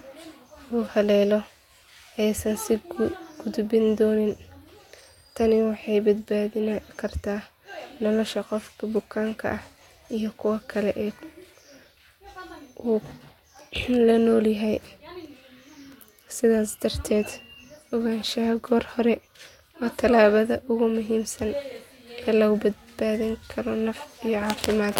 uu haleeyo, tani waxeey badbadin karta nolosha qofka bukanka iyo kuwa kale uu la nool yahay, sidaas darteed oganshaha goor hore waa tilabada ugu muhiimsan oo lagu badbadin karo naf iyo cafimaad.